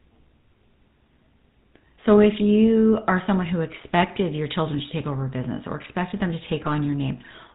So if you are someone who expected your children to take over a business or expected them to take on your name